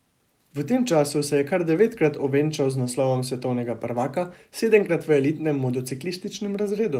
V tem času se je kar devetkrat ovenčal z naslovom svetovnega prvaka, sedemkrat v elitnem motociklističnem razredu.